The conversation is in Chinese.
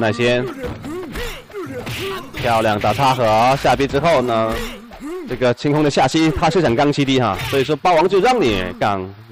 耐心，漂亮！打插和下逼之后呢，这个清空的下期他是想刚 CD 哈，所以说霸王就让你刚，